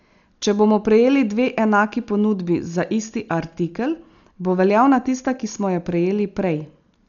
Če bomo prejeli dve enaki ponudbi za isti artikel, bo veljavna tista, ki smo jo prejeli prej.